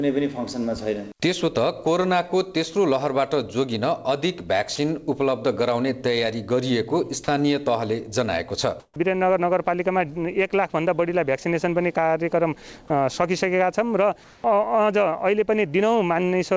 कुनै पनि फङ्सनमा छैन त्यसो त कोरोनाको तेस्रो लहरबाट जोगिन अधिक भ्याक्सिन उपलब्ध गराउने तयारी गरिएको स्थानीय तहले जनाएको छ विरेन्द्रनगर नगरपालिकामा एक लाखभन्दा बढीलाई भ्याक्सिनेसन पनि कार्यक्रम सकिसकेका छौँ र अझ अहिले पनि दिनौँ मानिसहरू